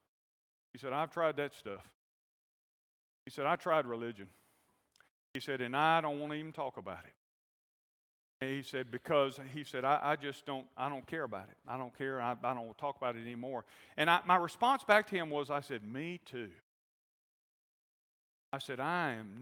he said, I've tried that stuff. He said, I tried religion. He said, and I don't want to even talk about it. And he said, because he said, I, I just don't, I don't care about it. I don't care. I, I don't talk about it anymore. And I, my response back to him was, I said, me too. I said, I am